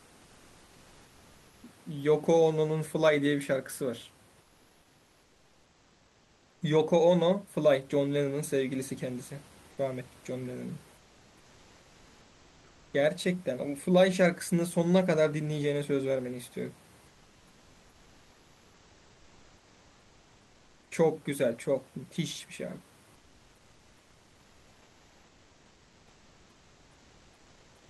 Yoko Ono'nun Fly diye bir şarkısı var. Yoko Ono, Fly, John Lennon'ın sevgilisi kendisi. Rahmetli John Lennon'ın. Gerçekten o Fly şarkısını sonuna kadar dinleyeceğine söz vermeni istiyorum. Çok güzel, çok müthiş bir şarkı.